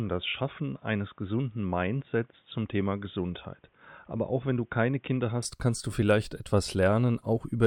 das Schaffen eines gesunden Mindsets zum Thema Gesundheit. Aber auch wenn du keine Kinder hast, kannst du vielleicht etwas lernen, auch über